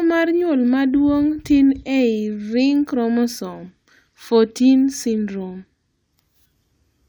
mar nyuol maduong tin ei ring chromososmes 14 syndrome